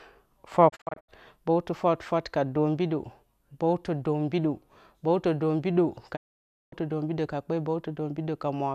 fwafwat bǝwtǝ fwafwat ka dombidǝ bǝwtǝ dombidǝ bǝwtǝ dombidǝ ka bǝwtǝ dombidǝ ka kpe bǝwtǝ dombidǝ ka